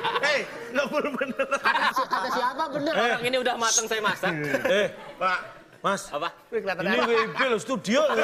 Hei, ngebul bener. Kata, siapa bener eh. orang ini udah matang saya masak. Eh. eh, Pak. Mas. Apa? Ini WIB loh, studio.